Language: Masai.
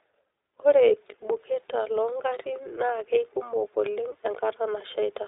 Ore ilbuketa loongarin naa keikumok oleng enkata nasheita.